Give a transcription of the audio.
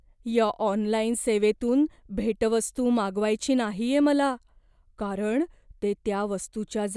या ऑनलाईन सेवेतून भेटवस्तू मागवायची नाहीये मला, कारण ते त्या वस्तूच्या